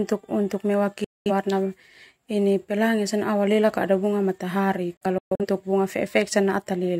mewakili warna pelangi sona au alelak ada bunga matahari, kalo untuk bunga fe'ek sona atalelak.